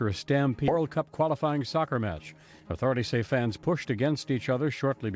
a stampede World Cup qualifying soccer match. Authorities say fans pushed against each other shortly